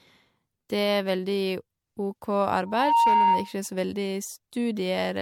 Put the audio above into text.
Det er veldig OK arbeid sjøl om det ikke er så veldig studierelevant,